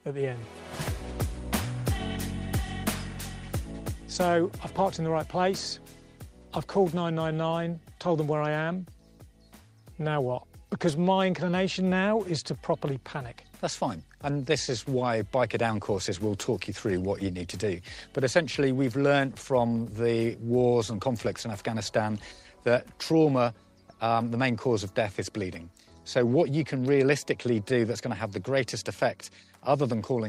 at the end. So I've parked in the right place. I've called 999, told them where I am. Now what? because my inclination now is to properly panic. That's fine. And this is why Biker Down courses will talk you through what you need to do. But essentially, we've learned from the wars and conflicts in Afghanistan that trauma, um, the main cause of death is bleeding. So what you can realistically do that's going to have the greatest effect, other than calling